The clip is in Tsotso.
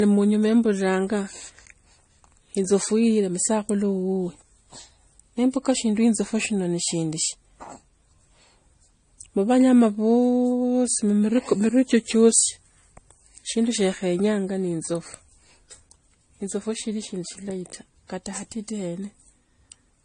munyuma buriranga, insofu lire musakhulu wuwe. Nembuka shindu insofu shino ni shindushi. Mubanyama booosi mi miriku miruka chiosi, sindu siekhenyanga ni insofu. Insofu shili shindu shilahi ta kata khatiti khene.